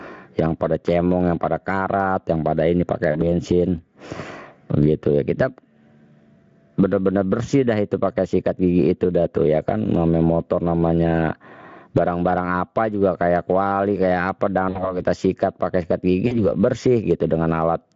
yang pada cemong yang pada karat yang pada ini pakai bensin begitu ya kita benar benar bersih deh itu pakai sikat gigi itu dah tu ya kan namanya motor namanya barang barang apa juga kayak kuali kayak apa dandang kita sikat pakai sikat gigi juga bersih gitu dengan alat